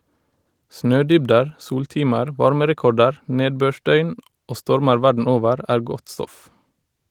Snødybder, soltimer, varmerekorder, nedbørsdøgn og stormer verden over er godt stoff.